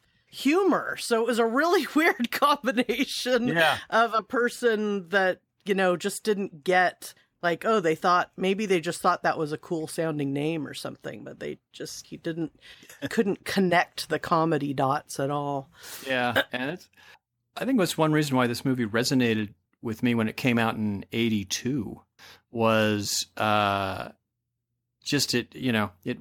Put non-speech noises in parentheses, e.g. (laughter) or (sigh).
humor. So it was a really (laughs) weird combination yeah. of a person that you know just didn't get like oh they thought maybe they just thought that was a cool sounding name or something but they just he didn't (laughs) couldn't connect the comedy dots at all yeah and it's i think that's one reason why this movie resonated with me when it came out in 82 was uh just it you know it